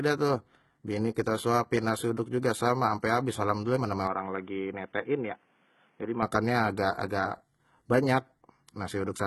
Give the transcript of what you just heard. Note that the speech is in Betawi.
dah tu, bini kita suapin nasi uduk juga sama sampai habis, alhamdulillah mana orang lagi netein ya jadi makannya agak agak banyak nasi uduk